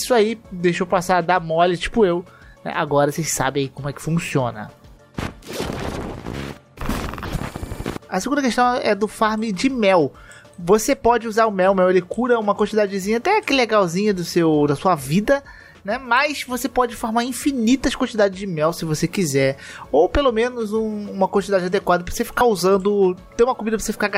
disso aí, deixou passar a dar mole, tipo eu, né? agora vocês sabem como é que funciona. A segunda questão é do farm de mel. Você pode usar o mel, o mel ele cura uma quantidadezinha até que legalzinha do seu, da sua vida, né? Mas você pode formar infinitas quantidades de mel se você quiser, ou pelo menos um, uma quantidade adequada para você ficar usando, ter uma comida para você ficar